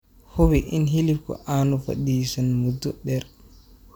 Hubi in hilibku aanu fadhiisan muddo dheer.